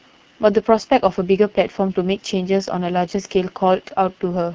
but the prospect of a bigger platform to make changes on a larger scale called out to her